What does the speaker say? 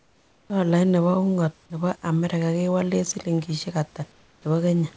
Tolait ne po un'got nebo america kewalen silingisiek ata chebo kenya